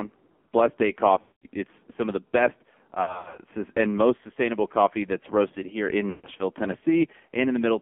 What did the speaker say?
blessed day coffee, it's some of the best uh, and most sustainable coffee that's roasted here in Nashville, Tennessee, and in the Middle